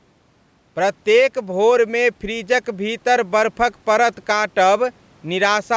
प्रत्येक भोरमे फ्रिजक भीतर बर्फक परत काटब